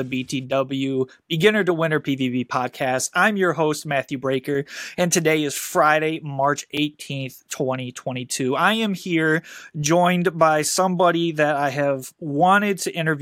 the BTW Beginner to Winner PvP podcast. I'm your host, Matthew Breaker, and today is Friday, March 18th, 2022. I am here joined by somebody that I have wanted to interview